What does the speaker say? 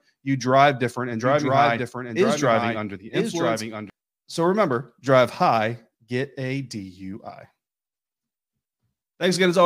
you drive different, and driving high is driving under the influence. So, remember, drive high, get a DUI. Thanks again, as